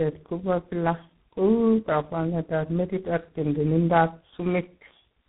ko bo kila ,ko u kabwanetab metit ak tendenietab sumek.